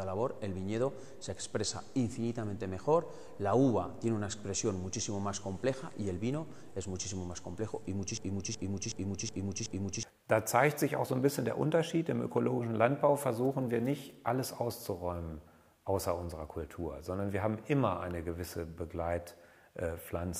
de labor, el viñedo se expresa infinitamente mejor, la uva tiene una expresión muchísimo más compleja y el vino es muchísimo más complejo y muchísimo Da zeigt sich auch so ein bisschen der Unterschied. Im ökologischen Landbau versuchen wir nicht, alles auszuräumen außer unserer Kultur, sondern wir haben immer eine gewisse Begleitpflanzengesellschaft